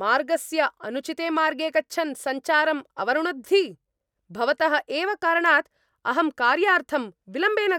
मार्गस्य अनुचिते मार्गे गच्छन् सञ्चारं अवरुणद्धि? भवतः एव कारणात् अहं कार्यार्थम् विलम्बेन